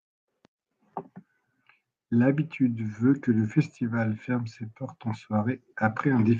L'habitude veut que le festival ferme ses portes en soirée après un